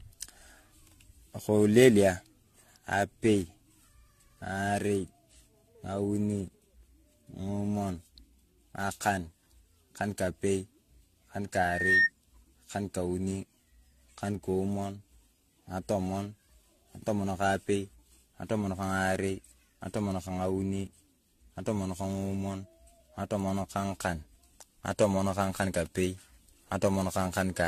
Lokolelia, apei, ng’arei, ng’auni, ng’omon, ng’akan, ng'akan, kapei, ng'akan karei, ng'akan kauni, ng'akan komon, ng’atomon, ng’atomon kapei, nga’atomon kang’arei, ng’atomon kang’auni, ng’atomon kang’omon, ng’atomon kang’akan, ng’atomon kang'akankapei, ng'atomon kang'akankarei,